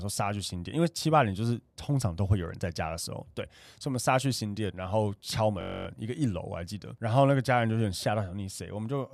时候杀去新店，因为七八点就是通常都会有人在家的时候，对，所以我们杀去新店，然后敲门，一个一楼我还记得，然后那个家人就很吓到想你谁，我们就